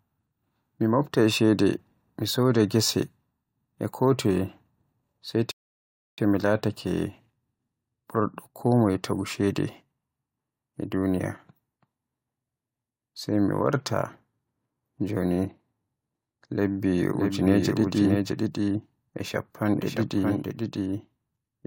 mi mobtay ceede, mi soda gese e leyde e ko toye. Sey to mi laatake ɓurɗo konmoye taagu ceede e duniyaa. Sai mi warta joni lebbi ujinere didi e chappande didi